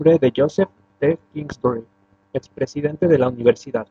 de Joseph T. Kingsbury, expresidente de la Universidad.